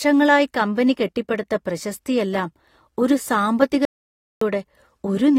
വർഷങ്ങളായി കമ്പനി കെട്ടിപ്പടുത്ത പ്രശസ്തിയെല്ലാം ഒരു സാമ്പത്തിക തട്ടിപ്പിലൂടെ ഒരു